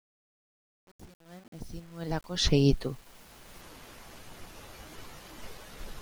Utzi nuen ezin nuelako segitu.